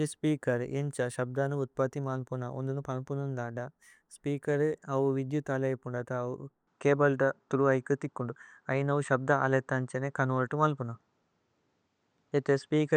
Speaker ഇന്ഛ ശബ്ദന ഉത്പതി മല്പുന, ഉന്ദുനു പന്പുനു ന്ദന്ദ സ്പേഅകേരു അവു വിദ്യു। ഥലഏപുന്ദത അവു കേബല്ത ഥ്രു ഐകു ഥിക്കുന്ദു। ഐന ഉ ശബ്ദ അലതന്ഛനേ കനുഅല്തു മല്പുന ഇഥേ। സ്പേഅകേരു